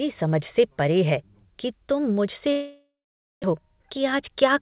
समझ से परे है कि तुम मुझसे हो कि आज क्या